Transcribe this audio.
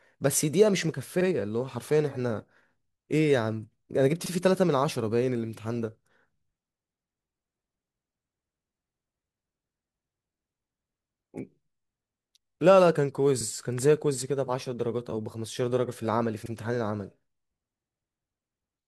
بس دقيقه مش مكفيه اللي هو حرفيا احنا ايه يا عم انا جبت فيه 3 من 10 باين الامتحان ده لا لا كان كويز كان زي كويز كده ب 10 درجات او ب 15 درجه في العملي في امتحان العملي